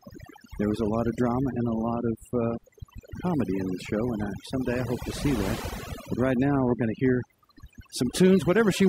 there was a lot of drama and a lot of uh, comedy in the show, and I, someday I hope to see that. But right now, we're going to hear some tunes, whatever she